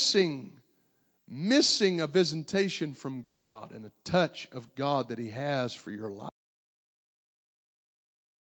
missing missing a visitation from God and a touch of God that he has for your life